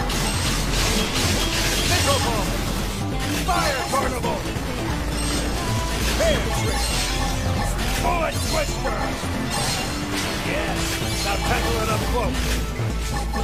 Pickle Ball! Fire Carnival! Hair Trick! Bullet Twister! Yes, now tackle it up close.